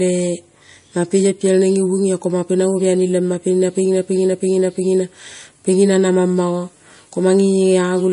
lema pena, pengina, pengina, pengina, pengina, pengina namang mang ko mange agulang